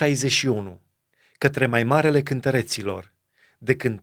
61, către mai marele cântăreților, de cântat